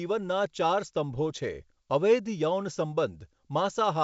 જીવનના ચાર સ્તંભો છે, અવૈધ યૌન સંબંધ, માંસાહાર,